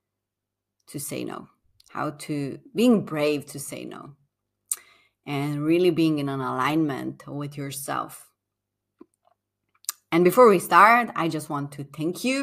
to say no, how to being brave to say no, and really being in an alignment with yourself and before we start, I just want to thank you